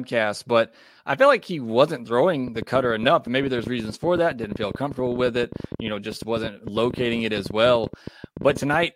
podcast, but I feel like he wasn't throwing the cutter enough. Maybe there's reasons for that. Didn't feel comfortable with it. You know, just wasn't locating it as well. But tonight,